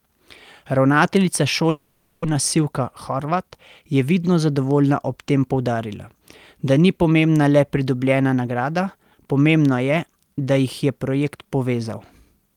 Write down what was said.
Ravnateljica šole Irena Sivka Horvat je vidno zadovoljna ob tem poudarila, da ni pomembna le pridobljena nagrada, pomembno je, da jih je projekt povezal.